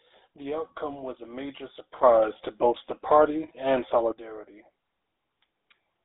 The outcome was a major surprise to both the Party and Solidarity.